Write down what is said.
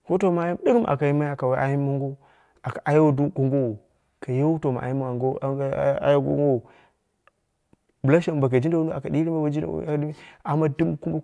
wutau ma ayim ɗɨgɨm aka yimai aka wai ayim mongo, aka aye du gongowo, kai ye wutau ma ayim ka aye gongo wo, bila shang bo kai jinda won aka dimai amma dɨm kumbo